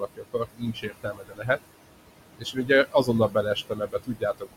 valaki akar, nincs értelme, de lehet. És ugye azonnal belestem ebbe, tudjátok,